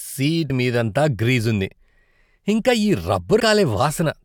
seat మీదంతా గ్రీజుంది, ఇంకా ఈ రబ్బరు కాలే వాసన